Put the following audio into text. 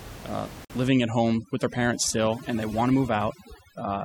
uh, living at home with their parents still and they want to move out. Uh,